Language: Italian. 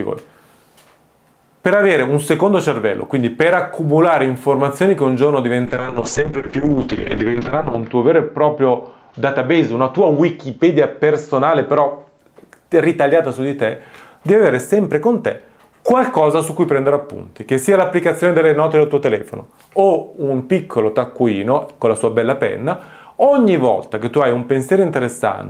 voi per avere un secondo cervello, quindi per accumulare informazioni che un giorno diventeranno sempre più utili e diventeranno un tuo vero e proprio database, una tua Wikipedia personale però ritagliata su di te, devi avere sempre con te qualcosa su cui prendere appunti, che sia l'applicazione delle note del tuo telefono o un piccolo taccuino con la sua bella penna, ogni volta che tu hai un pensiero interessante,